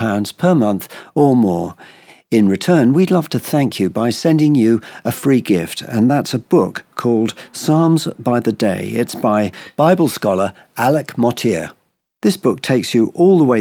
per month or more. In return, we'd love to thank you by sending you a free gift, and that's a book called Psalms by the Day. It's by Bible scholar Alec Motyer. This book takes you all the way